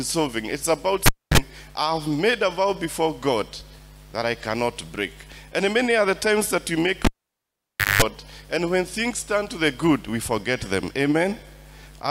resolving. It's about I've made a vow before God that I cannot break. And many are the times that we make God, and when things turn to the good, we forget them. Amen? I'm